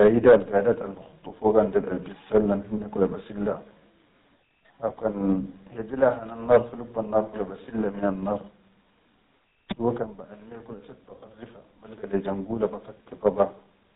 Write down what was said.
hadaida algadat albikhuddu fogan albissallan hinna kula basillan ha kan habill hanannar filubban nar kula basilla minannar, dugo kan ba alme kula chat baqarrifa balga lai jangula batakkida ba